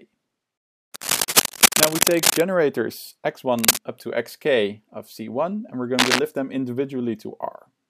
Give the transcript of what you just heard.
Now we take generators x1 up to xk of C1 and we're going to lift them individually to R.